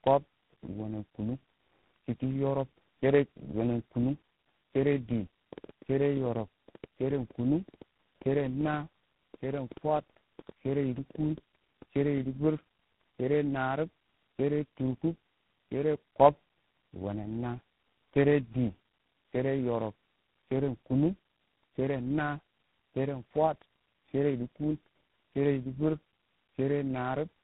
kɔb dɪ wɛnɛn kʊnʊng shere yɔrɔb, shɛrɛ dɪ wɛnɛn kʊnʊng shɛrɛ dɪɪn shɛrɛ yoro, sheren kunmung, sheran naa, sheren fwaəd shɛrɛ yidikum shɛrɛ yɪdɪbɪr shɛrɛ naarib shɛrɛ tʊrkʊb sheri dɪɪn shɛrɛ yoro shɛrɛ kʊnʊng sheren naa, sheren fwaəd, shɛrɛ yiɪdɪkʊn, shɛrɛ yɪdɪbɪr, shɛrɛ yiɪdɪkʊn,